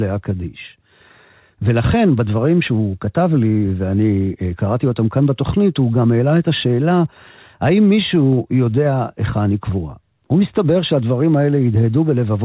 עליה קדיש. ולכן, בדברים שהוא כתב לי, ואני אה, קראתי אותם כאן בתוכנית, הוא גם העלה את השאלה, האם מישהו יודע היכן היא קבורה? ומסתבר שהדברים האלה הדהדו בלבבות